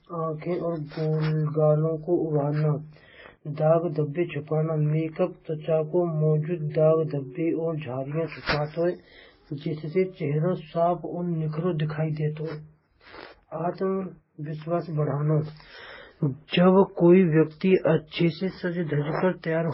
होंठ और गाल को उभारना दाग धब्बे छुपाना मेकअप त्वचा को दाग धब्बे और झुर्रियाँ छुपाता है। जिससे चेहरा साफ और निखरा दिखाई देता है। आत्मविश्वास बढ़ाना जब कोई व्यक्ति अच्छे से सज धज कर तैयार